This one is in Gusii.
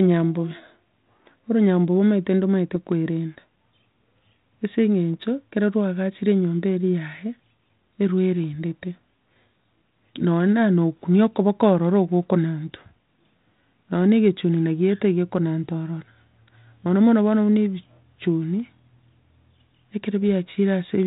oronyambobe, oronyambobe omoaete ndomanyete koerenda, ase eng'encho ekero roagachire enyomba eria yaye, eruerendete. No naye na okunia okoboko ororo igo bwokonanta, nonya na egechuni nagieeta iga ekonanta ororo, mono mono bono buna ebichuni ekero biachire ase